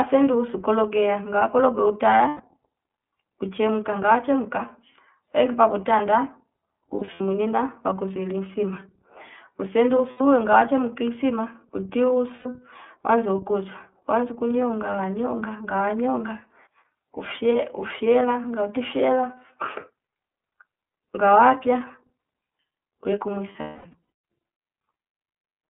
sendusu ukologea ngawa kologo utaya uchemka ngaa chemka egba kotandanda usu mwinina wakuzwili nsima usendusu ngaacha mukinsima utiusu wanzo kunzwa wanzo kunyonga wanyonga nga nyonga ufye- ufyela ngauti fyela nga wapya we kumwi sane.